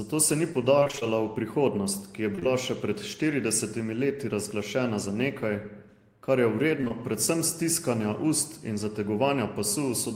Zato se ni podaljšala v prihodnost, ki je bila še pred štiridesetimi leti razglašana za nekaj, kar je vredno predvsem stiskanja ust in zategovanja pasu v